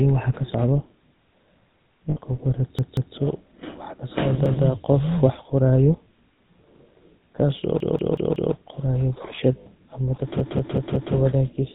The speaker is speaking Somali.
waxa ka socdo .Marka horeeto waxaa ka socdaa qof wax qoraayo ,kaasi oo qoraayo qorshada ama daka wanagiisa